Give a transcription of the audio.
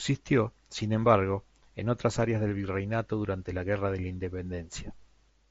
Subsistió, sin embargo, en otras áreas del virreinato durante la guerra de la Independencia.